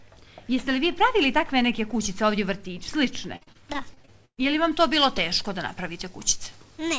Jeste li vi pravili takve neke kućice ovdje u vrtiću, slične? Da. Je li vam to bilo teško da napravite kućice? Ne. Ne.